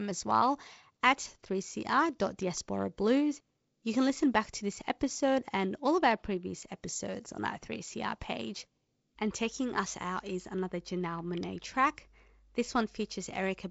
as well at 3cr.diasporablues. You can listen back to this episode and all of our previous episodes on our 3CR page. And taking us out is another Janelle Monáe track. This one features Erykah